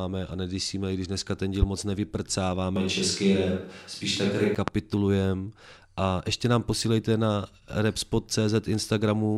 a nedysíme, i když dneska ten díl moc nevyprcáváme český rap, spíš tak rekapitulujeme a ještě nám posílejte na repspot.cz Instagramu,